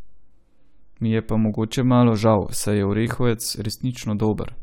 Mi je pa mogoče malo žal, saj je orehovec resnično dober.